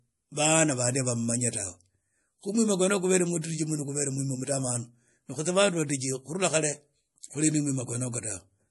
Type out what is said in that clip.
baana bandi bamumanye tawe khu mwima mwene khubere mudiriji mwne humu khuli mudamanu ns khunye bandu badiriji khurula khare khuli no mwima khwene yegwo tawe